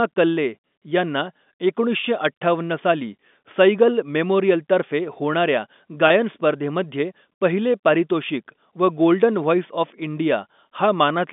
कल्ले यांना एकोणीसशे अठ्ठावन्न साली सैगल मेमोरिअलतर्फे होणाऱ्या गायन स्पर्धेमध्ये पहिले पारितोषिक व गोल्डन व्हॉइस ऑॅफ इंडिया हा मानाचा